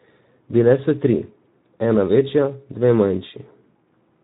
Bile so tri, ena večja, dve manjši.